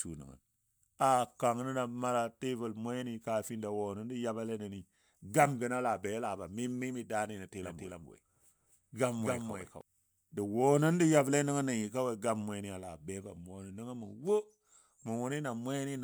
sunən a kang nən a mal a tibəl mweni kafin da wɔnən ja yabale nəni gamtino laa be laa ba mimmimi daani nən tɨlam woi gam mwe kawai ja wonən jə yable nəngə kawai gam mweni laa be ba mʊr nəngɔ mə wo. Mə wʊni na mweni